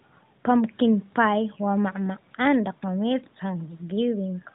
Pumpkin pie waa macmacaan dhaqameed Thanksgiving.